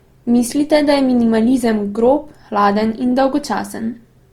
Mislite, da je minimalizem grob, hladen in dolgočasen?